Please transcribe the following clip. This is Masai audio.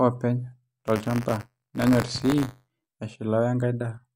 oopeny tolchamba nenyor sii eshula wenkai daa